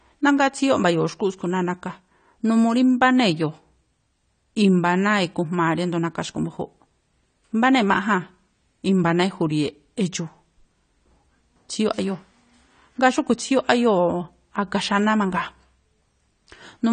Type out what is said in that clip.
Nájngáá tsíyóꞌ mba̱yo̱o̱ xkúꞌ skui̱ náa̱ naka. Numuu rí mbá náa̱ e̱yo̱o̱, i̱mba̱ náa̱ ikojmaa̱ ríndo̱o rí naka xkui̱ mbu̱júúꞌ. Mbá náa̱ imáꞌjáa̱n, i̱mba̱ náá ijuri̱ye̱ꞌ edxu̱u̱. Tsíyóꞌ áyóo̱. Ngáa̱ xúꞌkhui̱ tsíyóꞌ áyóo̱ a̱ga xaná mangaa.